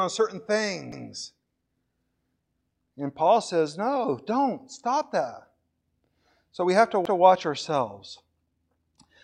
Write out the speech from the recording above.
on certain things. And Paul says, no, don't. Stop that. So we have to watch ourselves.